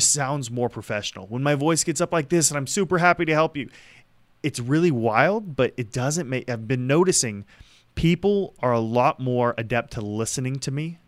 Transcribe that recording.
just sounds more professional. When my voice gets up like this and I'm super happy to help you, it's really wild, but it doesn't make, I've been noticing people are a lot more adept to listening to me,